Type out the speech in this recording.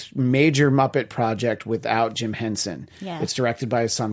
major Muppet project without Jim Henson. Yeah. It's directed by his son